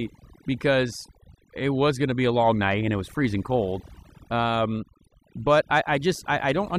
because it was going to be a long night and it was freezing cold. Um, but I, I just, I, I don't